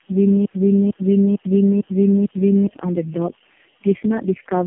checked on the dog diss not discover